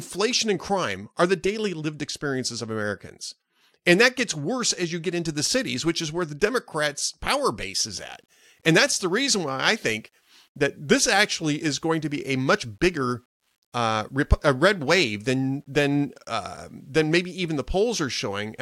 inflation and crime are the daily lived experiences of Americans. And that gets worse as you get into the cities, which is where the Democrats' power base is at. And that's the reason why I think that this actually is going to be a much bigger uh, a red wave than than uh, than maybe even the polls are showing